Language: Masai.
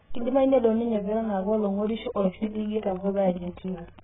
Kedimayu nelo ninye Veron aaku olang'orisho ioisiligi tenkop e agentina